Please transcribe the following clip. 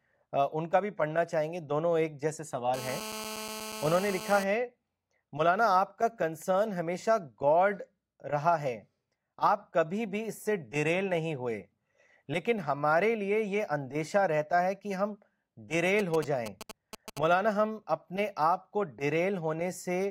ان کا بھی پڑھنا چاہیں گے دونوں ایک جیسے سوال ہیں انہوں نے لکھا ہے مولانا آپ کا کنسرن ہمیشہ گاڈ رہا ہے آپ کبھی بھی اس سے ڈیریل نہیں ہوئے لیکن ہمارے لیے یہ اندیشہ رہتا ہے کہ ہم ڈیریل ہو جائیں مولانا ہم اپنے آپ کو ڈیریل ہونے سے